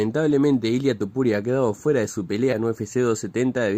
Lamentablemente Ilya Tupuri ha quedado fuera de su pelea en UFC 270 debido